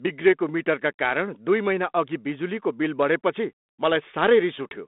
बिग्रेको मिटरका कारण दुई महिनाअघि बिजुलीको बिल बढेपछि मलाई साह्रै रिस उठ्यो।